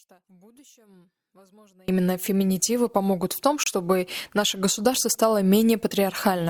что в будущем, возможно, именно феминитивы помогут в том, чтобы наше государство стало менее патриархальным.